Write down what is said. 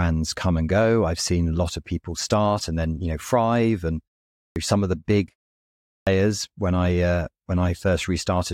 brands come and go. I've seen a lot of people start and then, you know, thrive. And, know, some of the big players when I, uh, when I first restarted